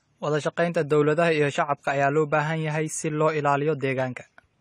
Wada shaqeynta dowladaha iyo shacabka ayaa loo baahan yahay si loo ilaaliyo deegaanka.